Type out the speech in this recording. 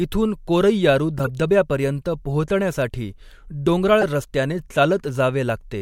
इथून कोरैयारू धबधब्यापर्यंत पोहोचण्यासाठी डोंगराळ रस्त्याने चालत जावे लागते.